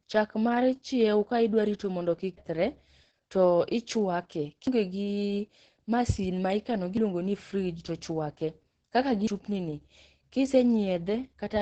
chak mar chieo ka idwa rito mondo kik kethre to ichwake, ka ionge gi masin mikano gie miluongo ni fridge to chwake. Kaka gin chupni ni kisenyiedhe kata